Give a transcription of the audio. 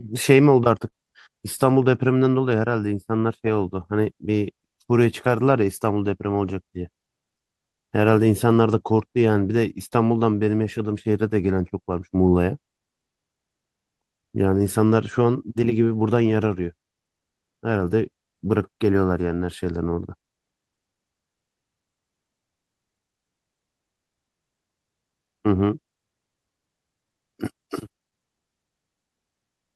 Şey mi oldu artık? İstanbul depreminden dolayı herhalde insanlar şey oldu. Hani bir buraya çıkardılar ya İstanbul depremi olacak diye. Herhalde insanlar da korktu yani. Bir de İstanbul'dan benim yaşadığım şehre de gelen çok varmış Muğla'ya. Yani insanlar şu an deli gibi buradan yer arıyor. Herhalde bırakıp geliyorlar yani her şeyden orada. Hı hı.